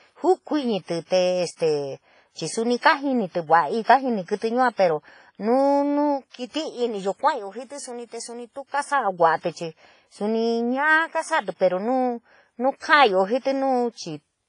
jukuiñití te ste chii suni kaajinití vaii, kajini kítí yua pero, nuu nukitiiniyo kua'ayo jití suni te tuu kaasa'a va'atí, chii suni ñaa kaa sa'atí pero nu nuka'ayo jití nuu chii